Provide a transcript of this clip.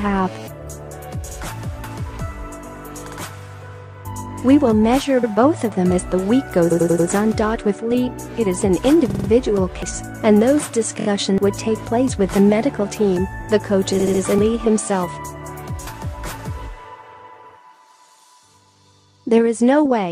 have. We will measure both of them as the week goes on. With Leigh, it is an individual case, and those discussions would take place with the medical team, the coaches and Leigh himself. There is no way